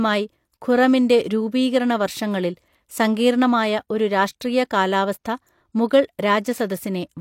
ഖുറമിൻ്റെ രൂപീകരണ വർഷങ്ങളിൽ സങ്കീർണ്ണമായ ഒരു രാഷ്ട്രീയ കാലാവസ്ഥ മുഗൾ രാജസദസ്സിനെ